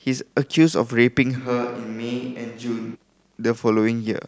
he's accused of raping her in May and June the following year